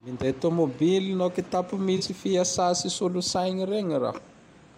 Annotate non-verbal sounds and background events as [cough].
[noise] Minday [noise] tômôbily [noise] nao kitapo [noise] misy [noise] fiasà [noise] sy [noise] solosaigne [noise] regny [noise] raho. [noise]